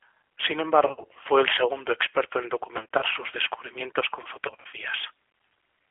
Sin embargo, fue el segundo experto en documentar sus descubrimientos con fotografías.